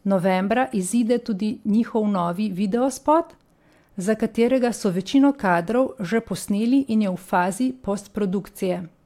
Novembra izide tudi njihov novi videospot, za katerega so večino kadrov že posneli in je v fazi postprodukcije.